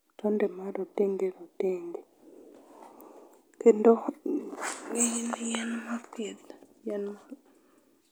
tonde marotenge rotenge. Kendo en yien mopidh